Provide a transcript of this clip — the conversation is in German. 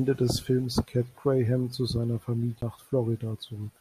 des Films kehrt Graham zu seiner Familie nach Florida zurück.